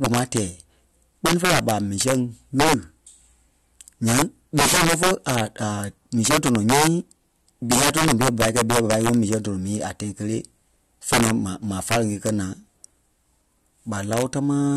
kpɔ maa tɛɛ. Kpɛ́ni fêi la ɓa mii sɛŋ ɣili nyaŋ mii sɛŋ nɔ́ fó a- a mii sɛŋ tɔnɔɔ nyii ɓîa tɔnɔ ɓîɛ ɓa pâi kɛ̂i ɓîɛ ɓa pâi ŋɔnɔ mii sɛŋ tɔnɔ mii a tãi kélee fɛ̂ɛ nɔ maa- maa fáleŋ é kɛ̀ naa. ɓa láo támaaaa